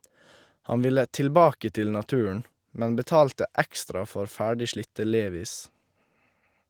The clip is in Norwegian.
Han ville "tilbake til naturen" , men betalte ekstra for ferdig slitte Levi's.